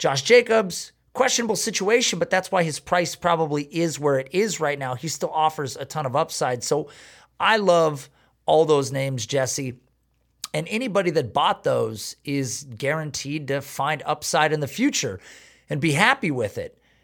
Josh Jacobs, questionable situation, but that's why his price probably is where it is right now. He still offers a ton of upside. So I love all those names, Jesse. And anybody that bought those is guaranteed to find upside in the future and be happy with it.